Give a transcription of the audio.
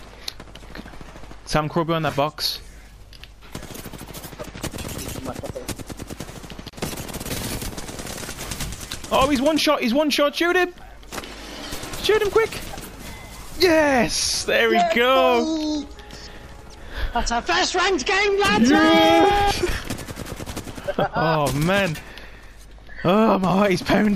Sam Corby on that box. Oh, he's one shot. He's one shot. Shoot him. Shoot him quick. Yes. There we go. That's our first ranked game, lads. oh man. Oh, my heart is pounding.